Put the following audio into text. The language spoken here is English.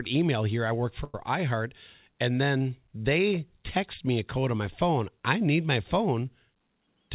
email here. I work for iHeart, and then they text me a code on my phone. I need my phone to